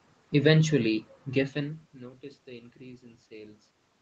Eventually, Geffen noticed the increase in sales,